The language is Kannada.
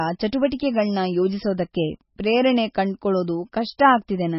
ಚಟುವಟಿಕೆಗಳ್ನ ಯೋಜಿಸೋದಕ್ಕೆ ಪ್ರೇರಣೆ ಕಂಡ್ಕೊಳೋದು ಕಷ್ಟ ಆಗ್ತಿದೆ